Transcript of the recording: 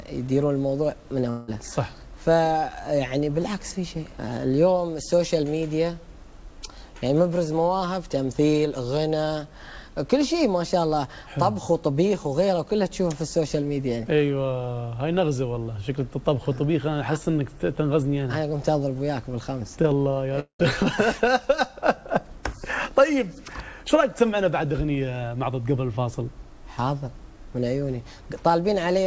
يديرون الموضوع من اوله صح فيعني بالعكس في شيء آه، اليوم السوشيال ميديا يعني مبرز مواهب تمثيل غنى كل شيء ما شاء الله طبخ وطبيخ وغيره كلها تشوفه في السوشيال ميديا يعني. ايوه هاي نغزه والله شكل الطبخ وطبيخ انا احس انك تنغزني انا انا قمت اضرب وياك بالخمس يلا يا أيوة. طيب شو رايك تسمعنا بعد اغنيه معضد قبل الفاصل؟ حاضر من عيوني طالبين علي